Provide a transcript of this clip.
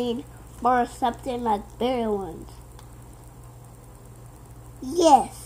for something like bigger ones. Yes.